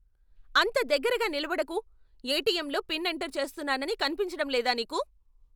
అంత దగ్గరగా నిలబడకు! ఎటిఎంలో పిన్ ఎంటర్ చేస్తున్నాని కనిపించడం లేదా నీకు?